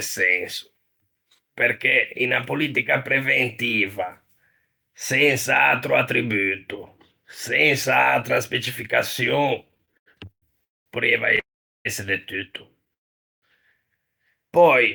senso, perché unna politica preventiva sensa atro attributo, sensa atra specificaçion, porrieiva ëse de tutto. Pöi